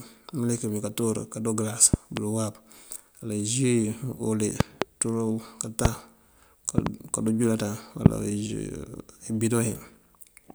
mëlik mí kanţúurël kando ngëlas bund uwáap. Uwala ju kantan koonjulanţan. Uwala imbíndoŋ iyí,